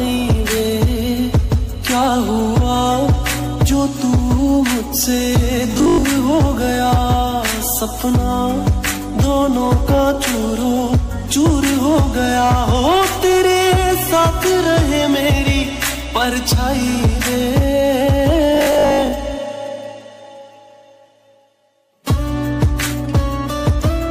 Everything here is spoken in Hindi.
आई वे क्या हुआ जो तू मुझसे दूर हो गया सपना दोनों का चूरो चूर हो गया हो तेरे साथ रहे मेरी परछाई है